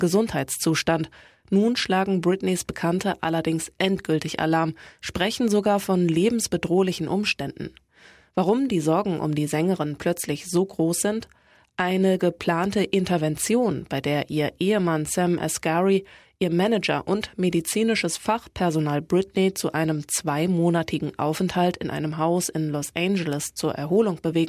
Gesundheitszustand. Nun schlagen Britneys Bekannte allerdings endgültig Alarm, sprechen sogar von lebensbedrohlichen Umständen. Warum die Sorgen um die Sängerin plötzlich so groß sind, eine geplante Intervention, bei der ihr Ehemann Sam Asghari, ihr Manager und medizinisches Fachpersonal Britney zu einem zweimonatigen Aufenthalt in einem Haus in Los Angeles zur Erholung bewegen